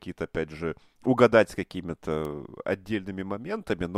какие-то, опять же, угадать с какими-то отдельными моментами, но